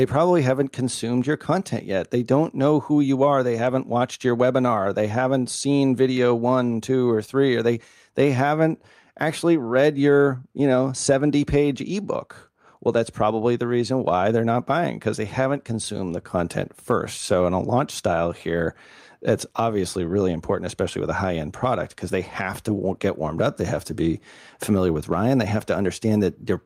They probably haven't consumed your content yet. They don't know who you are. They haven't watched your webinar. They haven't seen video one, two, or three, or they they haven't actually read your, you know, 70 page ebook. Well, that's probably the reason why they're not buying because they haven't consumed the content first. So in a launch style here, that's obviously really important, especially with a high end product, because they have to get warmed up. They have to be familiar with Ryan. They have to understand that they're